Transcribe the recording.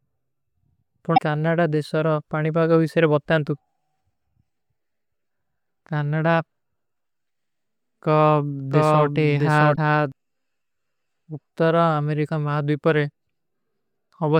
କାନାଡା ଦେଶାର ପାଣିପା କା ଵିଶେର ବତ୍ତା ହୈଂତୁ। କାନାଡା କା ଦେଶାର ତେ ଯହାଁ ଉତ୍ତରା ଅମେରିକା ମହାଦ୍ଵିପରେ